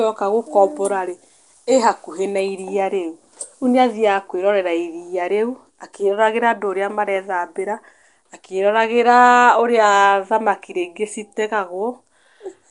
ũyũ oka gũkombora rĩ, ĩ hakuhĩ na iria rĩu, rĩu nĩ athiaga kwĩrorera iria rĩu akĩroragĩra andũ ũrĩa marethambĩra, akĩroragĩra ũrĩa thamaki rĩngĩ citegagwo,